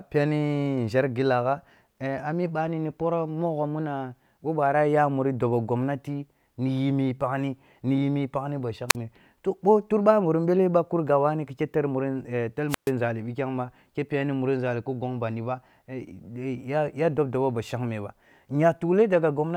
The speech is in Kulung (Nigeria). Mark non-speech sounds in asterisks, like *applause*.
peni nȝher gillagha, eh a mi ɓanini poroh mogho muna ɓo pwarah ya muri dobo gomnati, ni yi mi paghni, niyi mi paghni ba shangme, to ɓo tur bambu rum ɓele ɓa kur gawani khi ki tar, ter eh nȝali pikem ba, khah peni muri nȝali ki gon bandi ba *hesitation* ya dub dobo ba shangme ba, nya tukhle daga gomnati